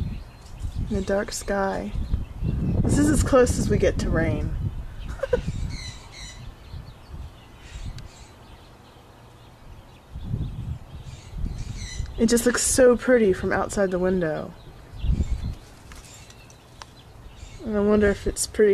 the dark sky. This is as close as we get to rain. it just looks so pretty from outside the window. And I wonder if its